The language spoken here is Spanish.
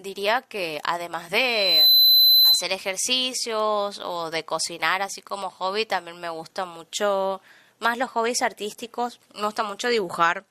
diría que además de hacer ejercicios o de cocinar así como hobby, también me gusta mucho, más los hobbies artísticos, me gusta mucho dibujar,